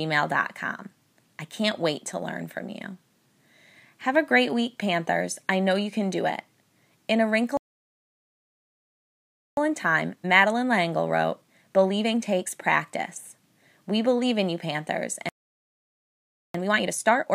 gmail.com. I can't wait to learn from you. Have a great week, Panthers. I know you can do it. In A Wrinkle in Time, Madeleine L'Engle wrote, Believing takes practice. We believe in you, Panthers, and we want you to start or